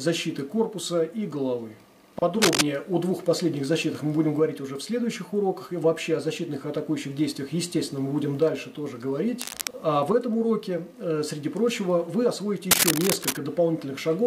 защиты корпуса и головы. Подробнее о двух последних защитах мы будем говорить уже в следующих уроках. И вообще о защитных и атакующих действиях, естественно, мы будем дальше тоже говорить. А в этом уроке, э, среди прочего, вы освоите еще несколько дополнительных шагов,